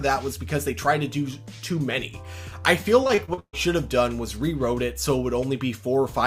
that was because they tried to do too many. I feel like what they should have done was rewrote it so it would only be four or five